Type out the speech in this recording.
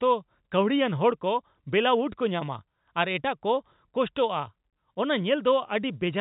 ᱚᱠᱛᱚ ᱠᱟᱹᱣᱰᱤ ᱟᱱ ᱦᱚᱲ ᱠᱚ ᱵᱮᱞᱟᱹᱣᱩᱴ ᱠᱚ ᱧᱟᱢᱟ ᱟᱨ ᱮᱴᱟᱜ ᱠᱚ ᱠᱚᱥᱴᱚᱜᱼᱟ ᱚᱱᱟ ᱧᱮᱞ ᱫᱚ ᱟᱹᱰᱤ ᱵᱮᱡᱟᱨᱟᱱᱟᱜ